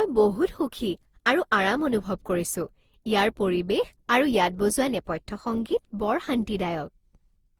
বহুত সুখী আৰু আৰাম অনুভৱ কৰিছো, ইয়াৰ পৰিৱেশ আৰু ইয়াত বজোৱা নেপথ্য সংগীত বৰ শান্তিদায়ক!